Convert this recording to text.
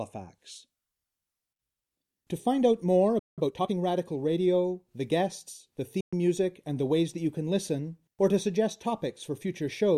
To find out more about Talking Radical Radio, the guests, the theme music, and the ways that you can listen, or to suggest topics for future shows,